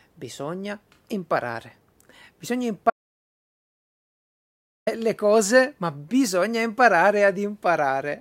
Bisogna imparare. Bisogna imparare eh, le cose, ma bisogna imparare ad imparare.